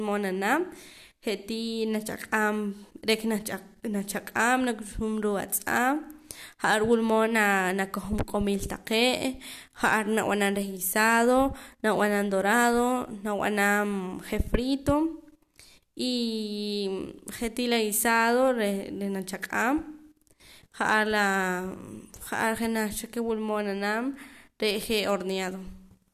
wulmood nab'anam je'tii nachaq'aam re'ka nachaq'aam nakpuxum ruu' atz'aam ja'ar wulmood naa nakojom riq'omil taqee' ja'ar nab'anam reh guisado nab'anam dorado nab'anam je' frito y je'tii la guisado reh reh nachaq'aam ja'ar laa ja'ar jenaj cha ke wulmood nanam re' je' horneado